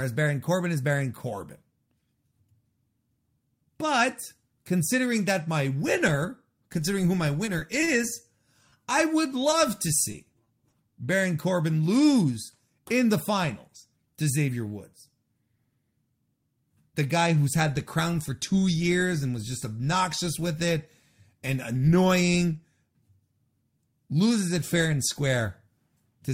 whereas Baron Corbin is Baron Corbin. But considering that my winner, considering who my winner is, I would love to see Baron Corbin lose in the finals to Xavier Woods. The guy who's had the crown for two years and was just obnoxious with it and annoying loses it fair and square to